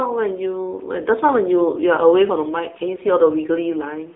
when you when you just now when you you are away from the mic can you see all the wiggly lines